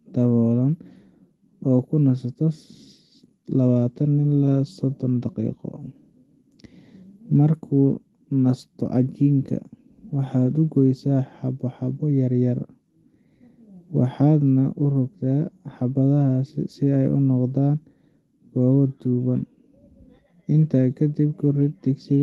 daboolan oo uu ku nasto lawatan ilaa sodon daqiiqo. Markuu nasto cajiinka, waxaad u goysaa xabbo xabbo yar yar, waxaadna u rogrogi xabbahaas si ay u noqdaan goobo dhuuban. Intaa kadib, ku rid digsiga